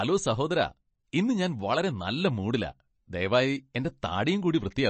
Hello സഹോദരാ. ഇന്ന് ഞാൻ വളരെ നല്ല മൂഡിലാ. ദയവായി എന്റെ താടിയും കൂടി വൃത്തിയാക്കു.